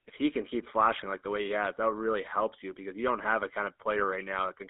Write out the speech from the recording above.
if he can keep flashing like the way he has, that really helps you because you don't have a kind of player right now that can